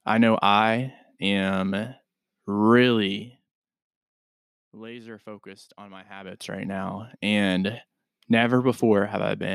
I know I am really laser focused on my habits right now. And never before have I